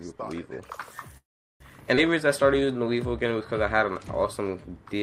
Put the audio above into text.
Weevil. And main reason I started using the Weevil again was because I had an awesome